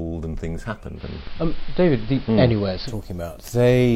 pulled and things happen. Um, David, the mm. Anywheres that we're talking about, they